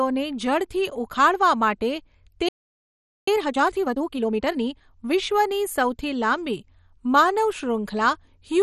જડથી ઉખાડવા માટે તેર હજારથી વધુ કિલોમીટરની વિશ્વની સૌથી લાંબી માનવ શ્રૃખંલા,